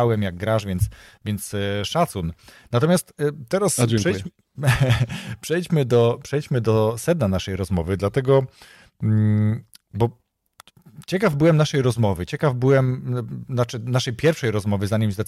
jak grasz, więc, więc e, szacun. Natomiast e, teraz przejdźmy, do, przejdźmy do sedna naszej rozmowy, dlatego. Mm, bo ciekaw byłem naszej rozmowy, ciekaw byłem znaczy naszej pierwszej rozmowy, zanim